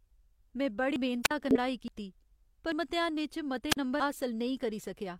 में बड़ी मेह्नता कन्नै पढ़ाई कीती पर मतेहानें च मते नंबर हासल नेईं करी सकेआ।